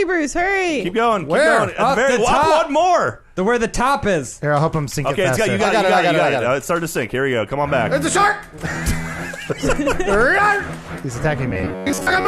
Bruce, hurry. Keep going. Keep going. Up Very, the top. One more. The where the top is. Here, I'll help him sink Okay, it faster. got, you got, you got it. You got, it. You got it. Uh, It's starting to sink. Here we go. Come on back. It's a shark! He's attacking me. Are you stuck on